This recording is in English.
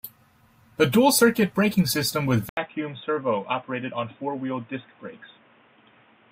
The dual-circuit braking system with vacuum servo operated on four wheel disc brakes.